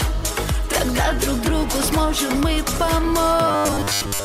Тогда друг другу сможем мы помочь